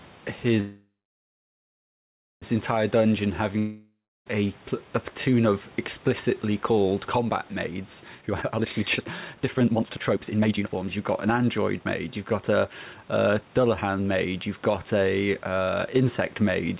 his entire dungeon having a, a platoon of explicitly called combat maids who are, are, literally just different monster tropes in maid uniforms. You've got an android maid, you've got a, a Dullahan maid, you've got a uh, insect maid,